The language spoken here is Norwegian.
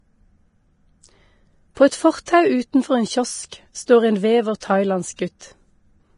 På et fortau utenfor en kiosk står en vever thailandsk gutt.